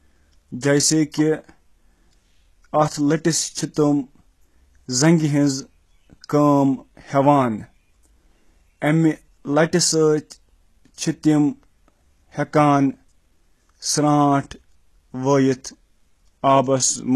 آسان۔